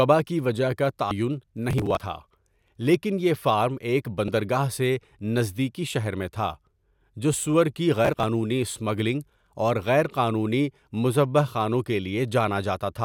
وبا کی وجہ کا تعین نہیں ہوا تھا لیکن یہ فارم ایک بندرگاہ سے نزدیکی شہر میں تھا، جو سؤر کی غیر قانونی اسمگلنگ اور غیر قانونی مذبح خانوں کے لیے جانا جاتا